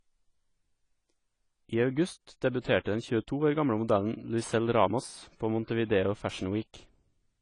I august debuterte den 22 år gamle modellen Luisel Ramos på Montevideo Fashion Week.